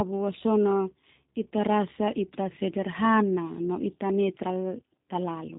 sona ita rasa ita sederhana no ita netral talalu.